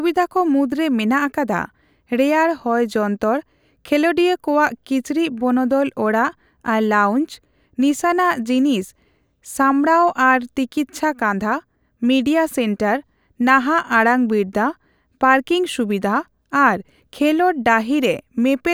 ᱥᱩᱵᱤᱫᱷᱟᱹ ᱠᱚ ᱢᱩᱫᱽᱨᱮ ᱢᱮᱱᱟᱜ ᱟᱠᱟᱫᱟ ᱨᱮᱭᱟᱲ ᱦᱚᱭ ᱡᱚᱱᱛᱚᱨ, ᱠᱷᱮᱹᱳᱰᱤᱭᱟᱹ ᱠᱚᱣᱟᱜ ᱠᱤᱪᱨᱤᱡᱽ ᱵᱚᱱᱚᱫᱚᱞ ᱚᱲᱟᱜ ᱟᱨ ᱞᱟᱣᱩᱧᱪ, ᱱᱤᱥᱟᱹᱱᱟᱜ ᱡᱤᱱᱤᱥ ᱥᱟᱸᱵᱽᱲᱟᱣ ᱟᱨ ᱛᱤᱠᱤᱪᱪᱷᱟ ᱠᱟᱸᱫᱷᱟ, ᱢᱤᱰᱤᱭᱟ ᱥᱮᱱᱴᱟᱨ, ᱱᱟᱦᱟᱜ ᱟᱲᱟᱝᱵᱤᱨᱫᱟᱹ, ᱯᱟᱨᱠᱤᱝ ᱥᱩᱵᱤᱫᱷᱟ ᱟᱨ ᱠᱷᱮᱹᱞᱳᱰ ᱰᱟᱺᱦᱤ ᱨᱮ ᱢᱮᱯᱮᱞ